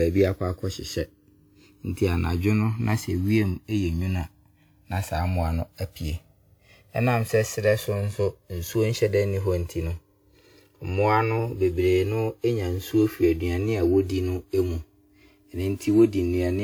baabi adwane akɔhyehyɛ. Nti anadwo no, na sɛ wiem ɛyɛ nwunu a na saa mmoa no apue. Ɛnam sɛ serɛ so nsuo nhyɛda nni hɔ no nti no, mmoa no bebree no ɛnya nsuo firi aduane wɔdi no ɛmu. Ɛno nti wɔdi nnuane